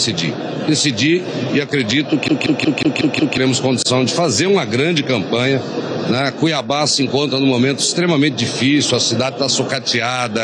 decidi. Decidi e acredito que teremos condição de fazer uma grande campanha, né? Cuiabá se encontra num momento extremamente difícil, a cidade está sucateada,